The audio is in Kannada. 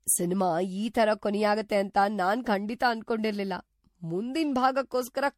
ಸಿನ್ಮಾ‌ ಈ ಥರ ಕೊನೆಯಾಗತ್ತೆ ಅಂತ ನಾನ್‌ ಖಂಡಿತ ಅನ್ಕೊಂಡಿರ್ಲಿಲ್ಲ. ಮುಂದಿನ್ ಭಾಗಕ್ಕೋಸ್ಕರ